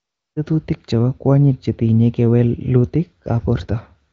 Tinye tetutik chepo kwonyik chetinye kewelutika ap porto